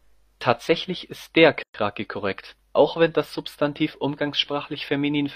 Tatsächlich ist der Krake korrekt, auch wenn das Substantiv umgangssprachlich feminin